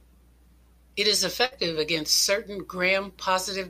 It is effective against certain gram positive